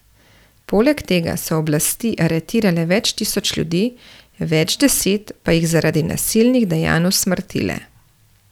Poleg tega so oblasti aretirale več tisoč ljudi, več deset pa jih zaradi nasilnih dejanj usmrtile.